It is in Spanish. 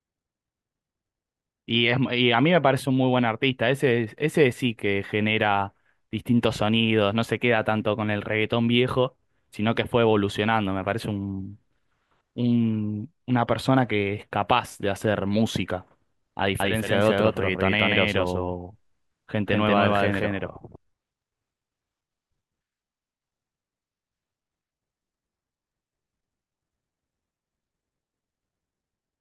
y, es, y a mí me parece un muy buen artista, ese, es- ese sí que genera distintos sonidos, no se queda tanto con el reggaetón viejo, sino que fue evolucionando, me parece un, un, una persona que es capaz de hacer música, a diferencia de otros reggaetoneros gente nueva del género.